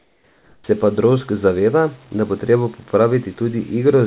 Se pa Drozg zaveda, da bo treba popraviti tudi igro